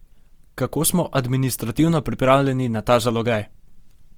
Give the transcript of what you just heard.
Kako smo administrativno pripravljeni na ta zalogaj?